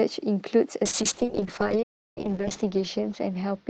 includes assisting in fire investigations and helping to